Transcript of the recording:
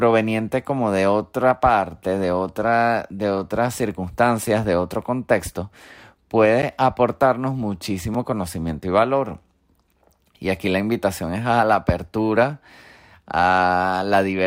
proveniente como de otra parte, de, otra, de otras circunstancias, de otro contexto, puede aportarnos muchísimo conocimiento y valor. Y aquí la invitación es a la apertura, a la